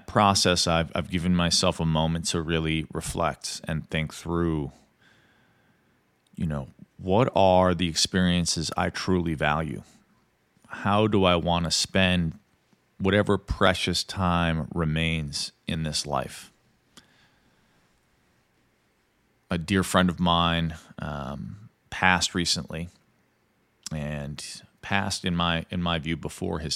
process, I've, I've given myself a moment to really reflect and think through, you know, what are the experiences I truly value? How do I want to spend whatever precious time remains in this life. A dear friend of mine um, passed recently, and passed in my in my view before his